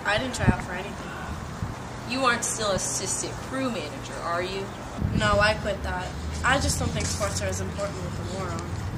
I didn't try out for anything. You aren't still assistant crew manager, are you? No, I quit that. I just don't think sports are as important with the war on.